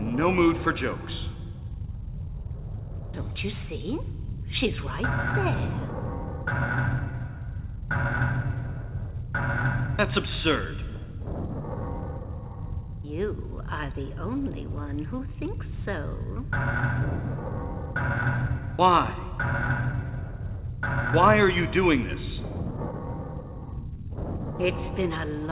in no mood for jokes. Don't you see? She's right there. That's absurd. You are the only one who thinks so. Why? Why are you doing this? It's been a